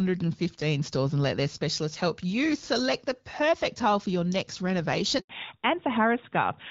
115 stores and let their specialists help you select the perfect tile for your next renovation and for Harris Scarfe.